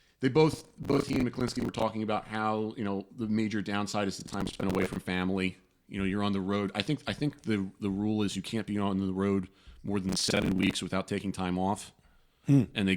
they both both he and Muchlinski were talking about how you know the major downside is the time spent away from family. You know, you're on the road. I think I think the the rule is you can't be on the road more than seven weeks without taking time off, hmm. and they